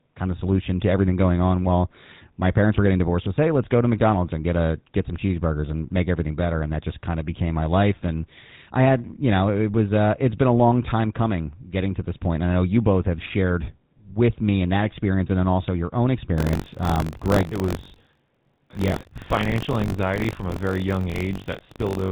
kind of solution to everything going on while my parents were getting divorced was, hey, let's go to McDonald's and get a get some cheeseburgers and make everything better, and that just kind of became my life. And I had, you know, it was uh, it's been a long time coming getting to this point. And I know you both have shared with me in that experience, and then also your own experience, um, Greg. It was yeah. financial anxiety from a very young age that spilled